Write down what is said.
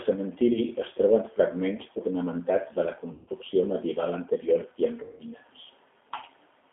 cementiri, es troben fragments ornamentats de la construcció medieval anterior i en ruïnes.